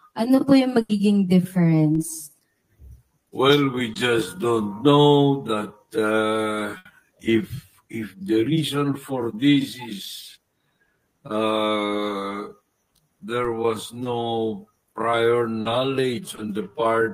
Ano po yung magiging difference? Well, we just don't know that uh, if if the reason for this is uh, there was no prior knowledge on the part